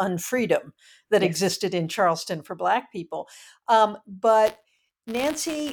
unfreedom that yes. existed in Charleston for Black people. Um, but Nancy